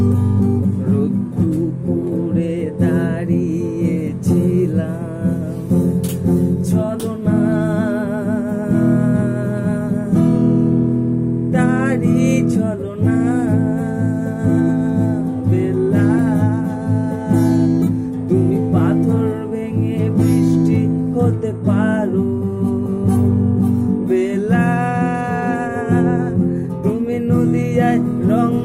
তোমারই চলো বেলা তুমি পাথর ভেঙে বৃষ্টি হতে পারো বেলা তুমি নদিয়ায় রং